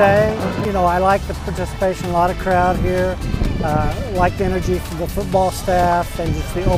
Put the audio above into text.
today. You know, I like the participation, a lot of crowd here. Uh, like the energy from the football staff and just the